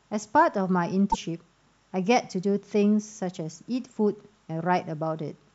as part of my internship I get to do things such as eat food and write about it